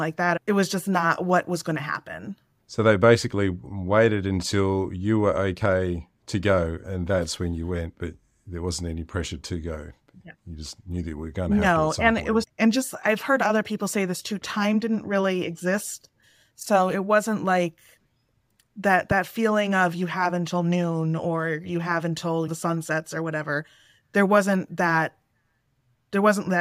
like that. It was just not what was going to happen. So they basically waited until you were okay to go, and that's when you went. But there wasn't any pressure to go. Yeah. You just knew that we were going to. No, and point. it was, and just I've heard other people say this too. Time didn't really exist, so it wasn't like that that feeling of you have until noon or you have until the sun sets or whatever. There wasn't that. There wasn't